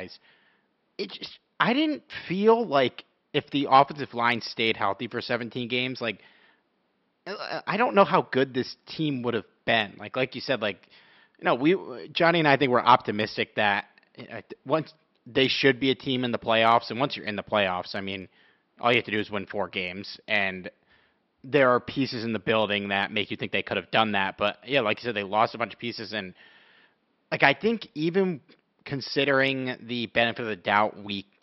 it just I didn't feel like if the offensive line stayed healthy for 17 games, like uh, I don't know how good this team would have been. Like like you said, like you know, we Johnny and I think we're optimistic that uh, once they should be a team in the playoffs, and once you're in the playoffs, I mean, all you have to do is win four games, and there are pieces in the building that make you think they could have done that. But yeah, like you said, they lost a bunch of pieces, and like I think even considering the benefit of the doubt we